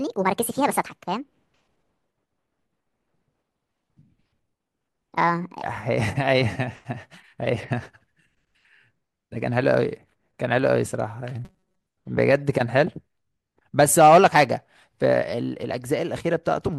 وما ركزش فيها بس اضحك فاهم اه ايوه ايوه ده كان حلو قوي كان حلو قوي صراحه يعني بجد كان حلو بس هقول لك حاجه في ال- الاجزاء الاخيره بتاعته ما